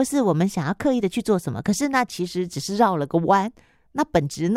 是我们想要刻意的去做什么？可是那其实只是绕了个弯。那本质